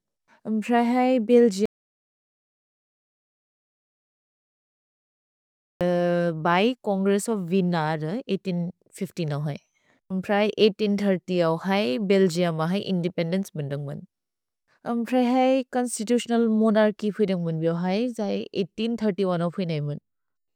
अम्प्रए है भेल्गिअम् बै छोन्ग्रेस्स् ओफ् विएन्न अर हज़ार आठ सौ पचास नौ है। अम्प्रए हज़ार आठ सौ तीस औ है, भेल्गिअम् अ है इन्देपेन्देन्चे बुन् दुन्गोन्। अम्प्रए है छोन्स्तितुतिओनल् मोनर्छ्य् फि दुन्गोन् बिओ है, जै हज़ार आठ सौ तीस एक औ फि नेमुन्।